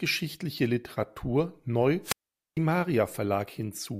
stadtgeschichtliche Literatur neu Vimaria-Verlag hinzu.